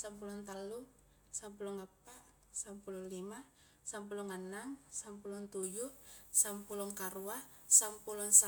sampulong tallu, sampulong appa, sampulong lima, sampulong annang, sampulong tuju, sampulong karua, sampulong